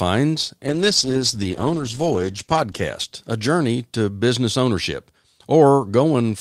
Huffines, and this is the Owner's Voyage podcast, a journey to business ownership, or going